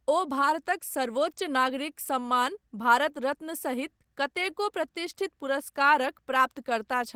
ओ भारतक सर्वोच्च नागरिक सम्मान भारत रत्न सहित कतेको प्रतिष्ठित पुरस्कारक प्राप्तकर्ता